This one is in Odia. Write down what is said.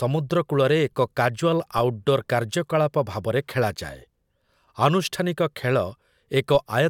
ସମୁଦ୍ର କୂଳରେ ଏକ କାଜୁଆଲ୍ ଆଉଟଡୋର୍ କାର୍ଯ୍ୟକଳାପ ଭାବରେ ଖେଳାଯାଏ; ଆନୁଷ୍ଠାନିକ ଖେଳ ଏକ